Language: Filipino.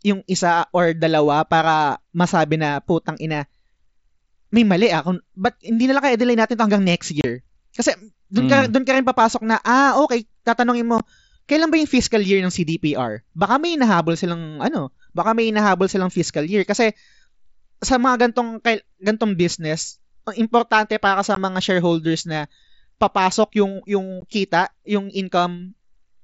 yung isa or dalawa para masabi na putang ina may mali ako. Ah, But hindi na lang kaya delay natin to hanggang next year. Kasi doon ka, mm. doon ka rin papasok na, ah, okay, tatanungin mo, kailan ba yung fiscal year ng CDPR? Baka may nahabol silang, ano, baka may nahabol silang fiscal year. Kasi sa mga gantong, gantong business, importante para sa mga shareholders na papasok yung yung kita, yung income